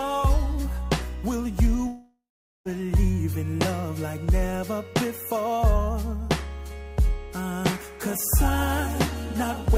believe in love like never before uh, Cause I'm not